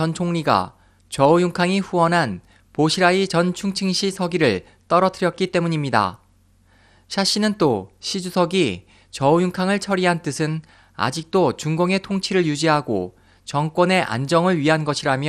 전 총리가 저우융캉이 후원한 보시라이 전 충칭시 서기를 떨어뜨렸기 때문입니다. 샤 씨는 또 시 주석이 저우융캉을 처리한 뜻은 아직도 중공의 통치를 유지하고 정권의 안정을 위한 것이라며